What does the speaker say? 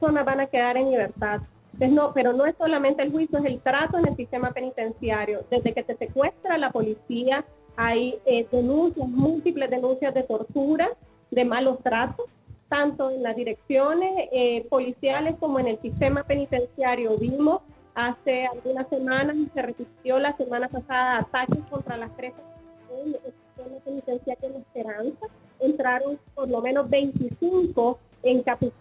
personas van a quedar en libertad. no, pero no es solamente el juicio, es el trato en el sistema penitenciario. Desde que te secuestra la policía, hay eh, denuncias, múltiples denuncias de tortura, de malos tratos, tanto en las direcciones eh, policiales como en el sistema penitenciario. Vimos hace algunas semanas, se repitió la semana pasada, ataques contra las presas en el sistema penitenciario de Esperanza entraron por lo menos 25 encapuzados